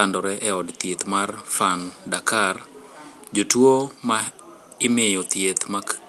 malandore e od thieth mar Fann, Dakar:"Jotuwo ma imiyo thieth